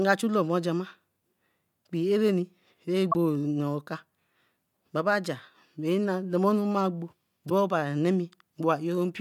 nga chu lomo jama.